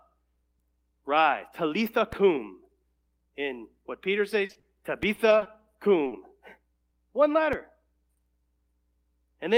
Rai, Talitha Kum. In what Peter says, Tabitha Kum. One letter. And then,